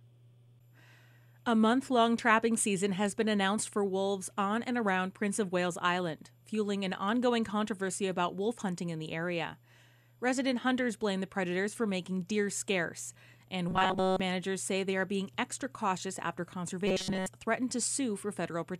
A month long trapping season has been announced for wolves on and around Prince of Wales Island, fueling an ongoing controversy about wolf hunting in the area. Resident hunters blame the predators for making deer scarce, and wildlife managers say they are being extra cautious after conservationists threaten to sue for federal